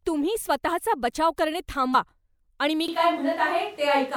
तुम्ही स्वतहाचा बचाव करणे थांबवा आणि मी काय म्हणत आहे ते ऐका.